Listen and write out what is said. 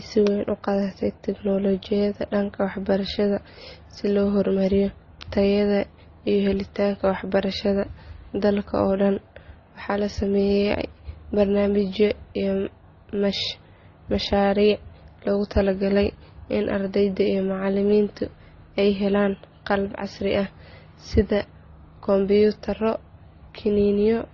si weyn uqadate teknolojiyada danka waxbarashada si lohormariyo tayada iyo helitanka wax barashada, dalka oo dan dalka oo dan waxa lasameye barnamijyo iyo masharic logu talagaley in ardeyda iyo macaliminta aay helan qalab casri ah sidha compitaro, kaniniyo